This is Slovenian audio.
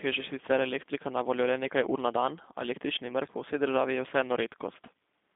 je že sicer elektrika na voljo le nekaj ur na dan, a električni mrk po vsej državi je vseeno redkost.